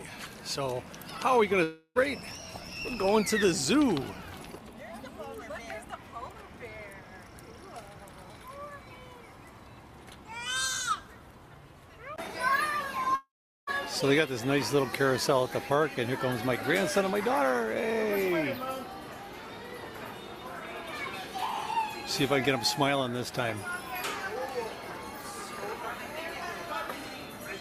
So, how are we going to celebrate? We're going to the zoo. So they got this nice little carousel at the park, and here comes my grandson and my daughter. Hey! See if I can get them smiling this time.